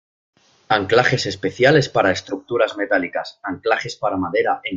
Anclajes especiales para estructuras metálicas, anclajes para madera,